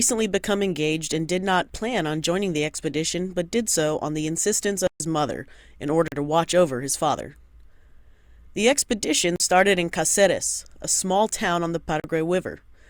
recently become engaged and did not plan on joining the expedition, but did so on the insistence of his mother in order to watch over his father. The expedition started in Caceres, a small town on the Paraguay River.